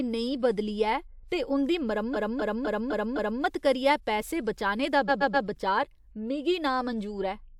नेईं बदलियै ते उं'दी मरम्मत करियै पैसे बचाने दा बिचार मिगी नामंजूर ऐ।